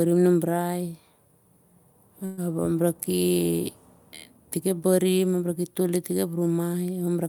barim aivum rau. Amrah ki gat barim, ep rumai amrah